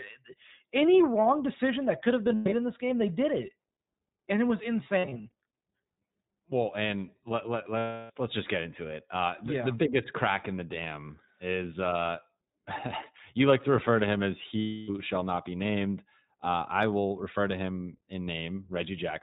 any wrong decision that could have been made in this game, they did it, and it was insane. Well, and let, let, us let's, let's just get into it. Uh, the, yeah. the biggest crack in the dam is uh, you like to refer to him as he who shall not be named. Uh, I will refer to him in name Reggie